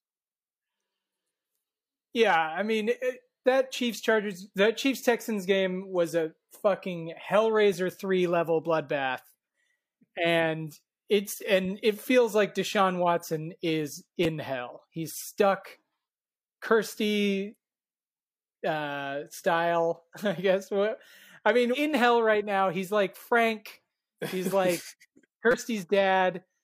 Yeah, I mean it, that Chiefs Chargers that Chiefs Texans game was a fucking Hellraiser 3 level bloodbath. And it's and it feels like Deshaun Watson is in hell. He's stuck. Kirsty uh, style, I guess. What I mean, in hell right now. He's like Frank. He's like Kirsty's dad.